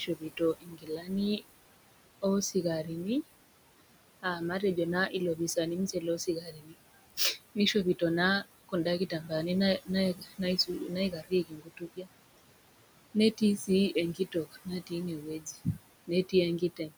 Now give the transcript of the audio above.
oishopito inkilani o isikarini aa matejo naa iloopisaini loo sikarini ninye, neishopito naa kundaa kitambaani naikarieki inkutukie, netii sii enkitok natii ine wueji, netii enkiteng'.